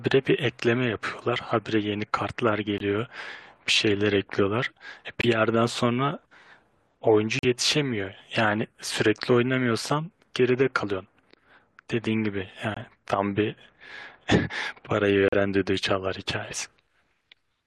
habire bir ekleme yapıyorlar. Habire yeni kartlar geliyor. Bir şeyler ekliyorlar. E bir yerden sonra oyuncu yetişemiyor. Yani sürekli oynamıyorsan geride kalıyorsun. Dediğin gibi yani tam bir parayı veren düdüğü çalar hikayesi.